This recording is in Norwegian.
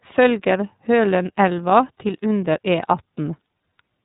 Følger Hølenelva til under E18.